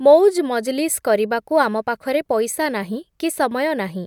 ମଉଜ୍ ମଜଲିସ୍ କରିବାକୁ ଆମ ପାଖରେ ପଇସା ନାହିଁ, କି ସମୟ ନାହିଁ ।